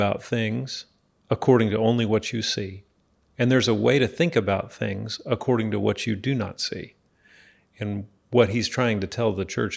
about things according to only what you see, and there's a way to think about things according to what you do not see. And what he's trying to tell the church